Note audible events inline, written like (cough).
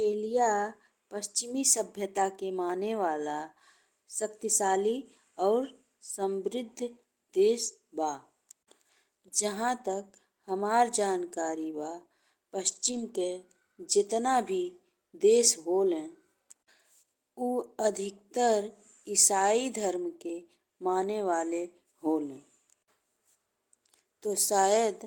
Australia पश्चिमी सभ्यता के माने वाला शक्तिशाली और समृद्ध देश बा। जहाँ तक हमार जानकारी बा पश्चिम के जेतना भी देश होले उ अधिकांश ईसाई धर्म के माने वाले होले। (noise) तो शायद